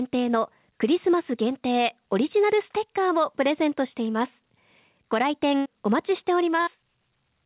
定のクリスマス限定オリジナルステッカーをプレゼントしていますご来店お待ちしております